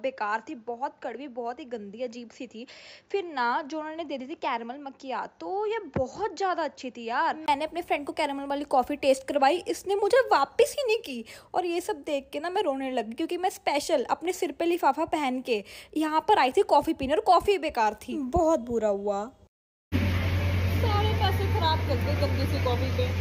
बेकार थी बहुत कड़वी बहुत ही गंदी अजीब सी थी फिर ना जो उन्होंने दे दी थी कैरमल मक्या तो ये बहुत ज़्यादा अच्छी थी यार मैंने अपने फ्रेंड को कैरमल वाली कॉफ़ी टेस्ट करवाई इसने मुझे वापस ही नहीं की और ये सब देख के ना मैं रोने लगी क्योंकि मैं स्पेशल अपने सिर पर लिफाफा पहन के यहाँ पर पर आई थी कॉफी पीने और कॉफी बेकार थी बहुत बुरा हुआ सारे पैसे खराब करते दिए गंदी सी कॉफी पे